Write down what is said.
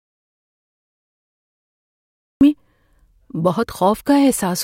میں بہت خوف کا احساس